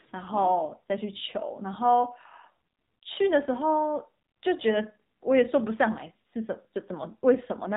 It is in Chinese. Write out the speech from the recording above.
然后再去求。然后去的时候就觉得，我也说不上来是什么，就怎么为什么，但